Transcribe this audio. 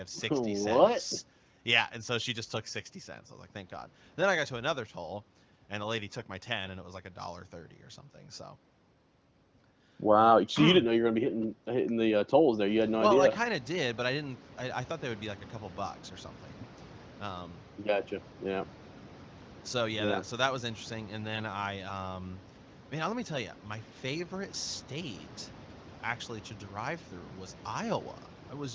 have sixty what? cents. Yeah, and so she just took sixty cents. I was like, thank God. And then I got to another toll, and the lady took my ten, and it was like a dollar thirty or something. So. Wow! So you didn't know you were gonna be hitting hitting the uh, tolls there. You had no well, idea. Well, I kind of did, but I didn't. I, I thought they would be like a couple bucks or something. Um, gotcha. Yeah. So yeah, yeah. That, so that was interesting. And then I, um, man, let me tell you, my favorite state actually to drive through was Iowa. I was